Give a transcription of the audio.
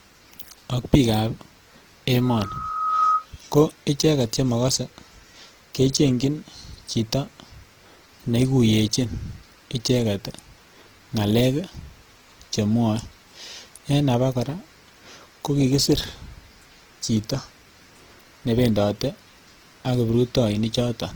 ak biikab emoni. Ko icheget che mokose kechengin chito neiguyechin icheget ng'alek che mwoe en abakora ko kigisir chito nebendote ak kiprutoinik choto